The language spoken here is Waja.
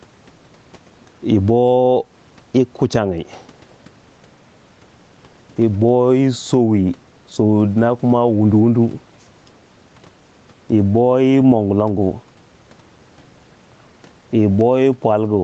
Yibo yi ku changyi, yibo yi sowi, sowi dina kuma wundu wundu, yibo yi mombulongu, yibo yi pwalgu,